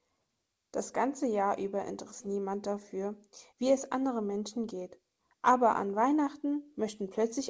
Das ganze Jahr über interessiert niemand dafür, wie es anderen Menschen geht, aber an Weihnachten möchten plötzlich